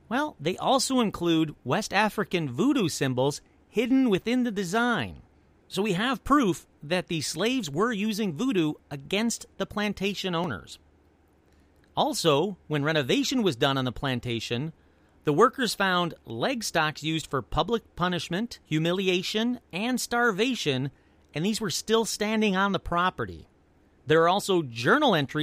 well, they also include West African voodoo symbols hidden within the design. So we have proof that the slaves were using voodoo against the plantation owners. Also, when renovation was done on the plantation, the workers found leg stocks used for public punishment, humiliation, and starvation, and these were still standing on the property. There are also journal entries